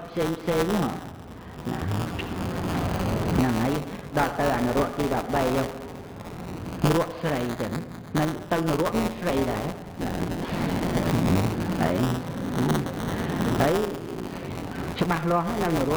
ផ្សេងផ្សេងនោះណាហ្នឹងហើយដល់ទៅអនរៈទី13នរៈស្រីចឹងនៅទៅនរៈមានស្រីដែរណាហើយហើយច្បាស់លាស់ហើយនៅនរ